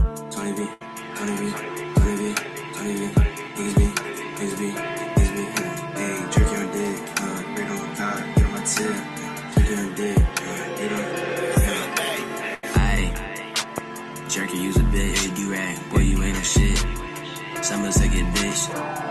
rag, boy, you ain't a shit. of took get bitch.